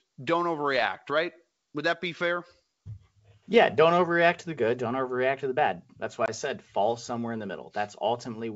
don't overreact, right? Would that be fair? Yeah, don't overreact to the good, don't overreact to the bad. That's why I said fall somewhere in the middle. That's ultimately